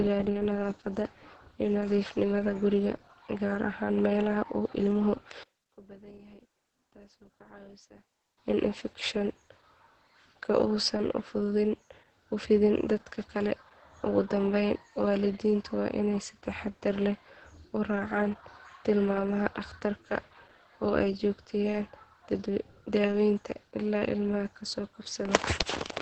ilaaliyo nadaafadda iyo nadiifnimada guriga gaar ahaan meelaha uu ilmuhu ku badan yahay taasoo ka caawisa in infekshanka uusan u fidin dadka kale ugu dambeyn waalidiintu waa inay si taxadar leh u raacaan tilmaamaha dhakhtarka oo ay joogteeyaan daaweynta ilaa ilmaha ka soo kabsado.